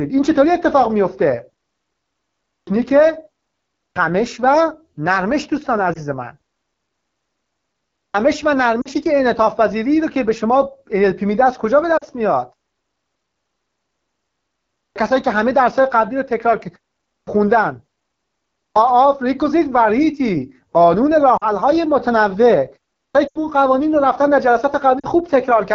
این چطوری اتفاق میفته تکنیک خمش و نرمش دوستان عزیز من خمش و نرمشی که انعطاف وزیری رو که به شما NLP میده از کجا به دست میاد حالا کسایی که همه درسای قبلی رو تکرار خوب خوندن لا آف ریکوزیت وریتی قانون راحل های متنوع کسایی اون قوانین رو رفتن در جلسات قبلی خوب تکرار